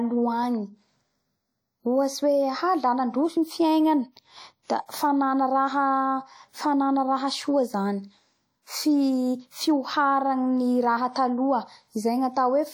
aloa agny ohatsy hoe la nandroso ny fiaignany da fanana fanana raha soa zany fi fiohara ny raha taloha zay gnatao hoe